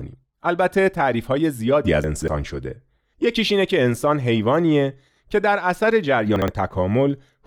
البته تعریف های زیادی از انسان شده یکیش اینه که انسان حیوانیه که در اثر جریان تکامل